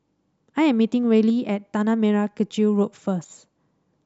I am meeting Reilly at Tanah Merah Kechil Road first